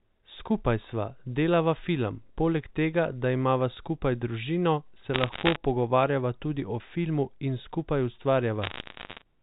Skupaj sva, delava film, poleg tega, da imava skupaj družino, se lahko pogovarjava tudi o filmu in skupaj ustvarjava.